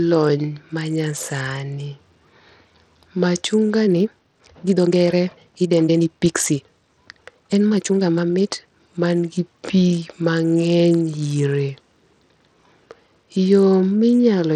lony manyasani, machungani gi dho ng'ere idende ni pixie, en machunga mamit man gi pi mang'eny ire, yo minyalo